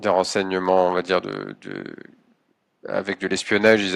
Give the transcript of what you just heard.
renseignements, on va dire de, de avec de l'espionnage, ils